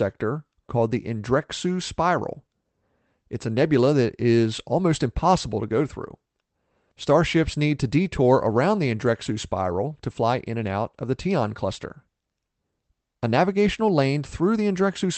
sector called the Indrexu Spiral. It's a nebula that is almost impossible to go through. Starships need to detour around the Indrexu Spiral to fly in and out of the Teon cluster. A navigational lane through the Indrexu